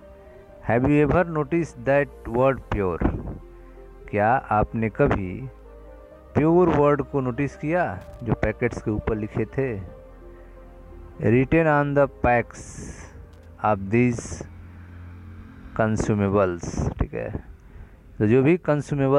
have you ever notice that word pure क्या आपने कभी प्योर वर्ड को नोटिस किया जो पैकेट्स के ऊपर लिखे थे written on the packs of this consumables ठीक है तो जो भी कंज्यूमेबल्स